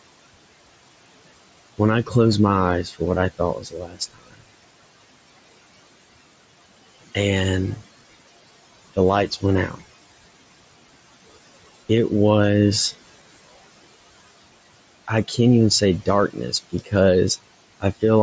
when I closed my eyes for what I thought was the last time, and the lights went out, it was, I can't even say darkness because I feel